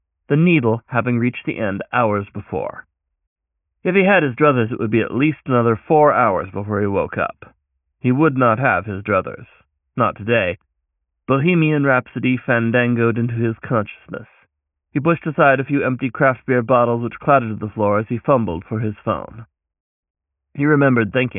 the needle having reached the end hours before. If he had his druthers, it would be at least another four hours before he woke up. He would not have his druthers. Not today, Bohemian Rhapsody fandangoed into his consciousness. He pushed aside a few empty craft beer bottles which clattered the floor as he fumbled for his phone. He remembered thinking